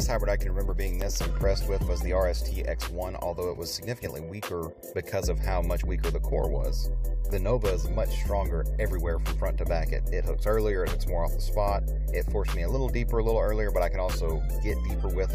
hybrid I can remember being this impressed with was the RST X1, although it was significantly weaker because of how much weaker the core was. The Nova is much stronger everywhere from front to back. It, it hooks earlier, it hooks more off the spot. It forced me a little deeper a little earlier, but I can also get deeper with